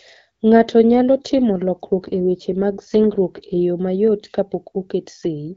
Ng'ato nyalo timo lokruok e weche mag singruok e yo mayot kapok oket sei.